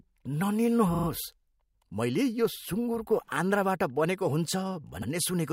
निल्नुहोस्। मैले यो सुँगुरको आन्द्राबाट बनेको हुन्छ भन्ने सुनेको